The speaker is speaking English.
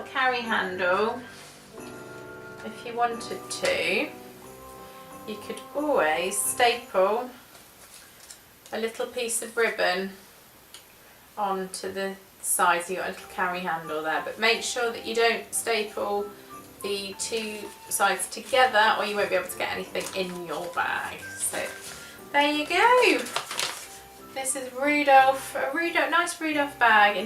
carry handle, if you wanted to, you could always staple a little piece of ribbon onto the sides. of your little carry handle there, but make sure that you don't staple the two sides together or you won't be able to get anything in your bag. So there you go. This is Rudolph, a Rudolph, nice Rudolph bag and